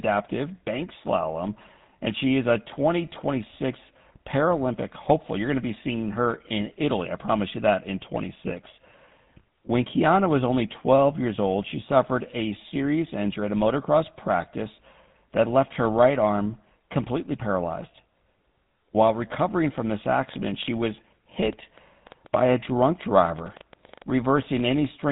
adaptive bank slalom, and she is a 2026 Paralympic hopeful. You're going to be seeing her in Italy, I promise you that, in 26. When Kiana was only 12 years old, she suffered a serious injury at a motocross practice that left her right arm completely paralyzed. While recovering from this accident, she was hit by a drunk driver, reversing any strength